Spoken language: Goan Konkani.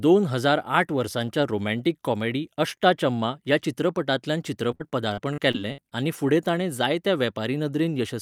दोन हजार आठ वर्साच्या रोमँटीक कॉमेडी 'अष्टा चम्मा' ह्या चित्रपटांतल्यान चित्रपट पदार्पण केलें आनी फुडें ताणें जायत्या वेपारी नदरेन यशस्वी